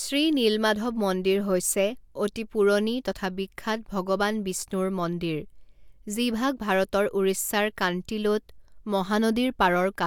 শ্ৰী নীলমাধব মন্দিৰ হৈছে অতি পুৰণি তথা বিখ্যাত ভগৱান বিষ্ণুৰ মন্দিৰ যিভাগ ভাৰতৰ উৰিষ্যাৰ কাণ্টিলোত মহানদীৰ পাৰৰ